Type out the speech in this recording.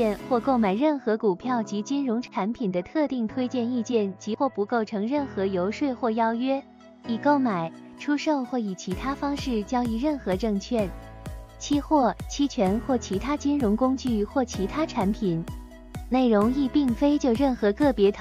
见或购买任何股票及金融产品的特定推荐意见，及或不构成任何游说或邀约，以购买、出售或以其他方式交易任何证券、期货、期权或其他金融工具或其他产品。内容亦并非就任何个别